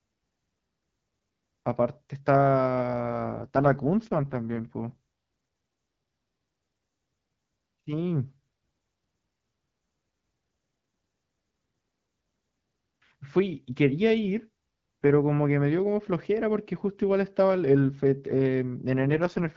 Aparte está, está la Kunzman también, pues. Sí, fui, quería ir, pero como que me dio como flojera porque justo igual estaba el, el fe- eh, en enero hacen el